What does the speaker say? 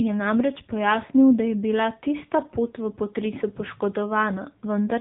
je namreč pojasnil, da je bila tista pot v potresu poškodovana, vendar